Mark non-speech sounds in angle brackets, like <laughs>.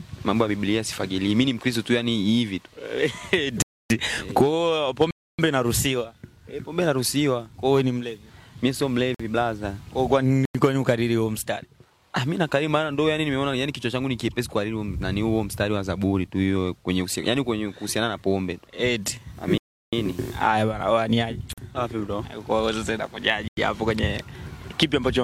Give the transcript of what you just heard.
mambo ya Biblia sifagili Mimi ni Mkristo tu, yani hivi tu. <laughs> Kwa hiyo pombe inaruhusiwa. E, pombe inaruhusiwa. Kwa hiyo ni mlevi. Mimi sio mlevi blaza. Kwa nini kwa nini ukariri huo mstari? Ah, mimi na Karima ndo yani nimeona yani kichwa changu ni kiepesi kwa lilo ni huo mstari wa Zaburi tu hiyo kwenye usia, yani kwenye kuhusiana na pombe tu. Ed. Amini. Haya bwana, wewe ni aje? Wapi bro? Kwa hiyo sasa inakujaje hapo kwenye kipi ambacho